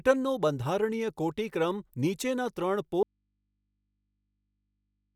બ્રિટનનો બંધારણીય કોટિક્રમ નીચેના ત્રણ